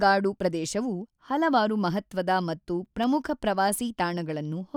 ಪ್ರದೇಶವು ಹಲವಾರು ಮಹತ್ವದ ಮತ್ತು ಪ್ರಮುಖ ಪ್ರವಾಸಿ ತಾಣಗಳನ್ನು